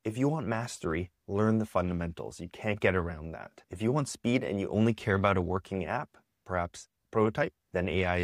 if you want mastery, learn the fundamentals. You can't get around that. If you want speed and you only care about a working app, perhaps prototype, then AI